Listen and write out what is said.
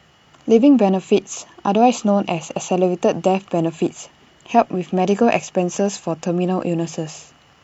living benefits otherwise known as accelerated death benefits help with medical expenses for terminal illnesses